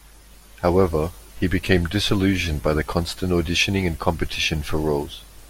However, he became disillusioned by the constant auditioning and competition for roles.